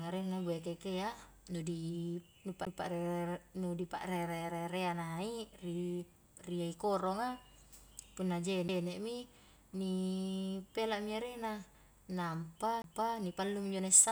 arengna, bue kekea, nu di nu pa'rerere, nu dipa'rere-rerea naik, ri koronga punna jene'mi ni pelami erena, nampa ni pallumi injo naik